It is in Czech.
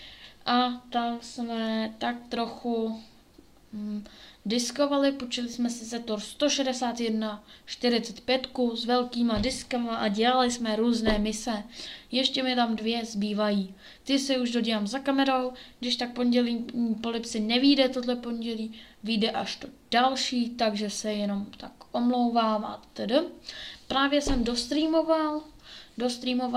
a tam jsme tak trochu Hmm. diskovali, počili jsme si Zetor 161 45 s velkýma diskama a dělali jsme různé mise. Ještě mi tam dvě zbývají. Ty se už dodělám za kamerou, když tak pondělí polipsy nevíde tohle pondělí, vyjde až to další, takže se jenom tak omlouvám a tedy. Právě jsem dostreamoval, dostreamoval